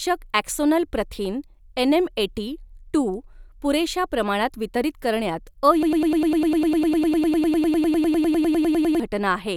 Axonal प्रथिन NMAT two पुरेशा प्रमाणात वितरीत करण्यात घटना आहे.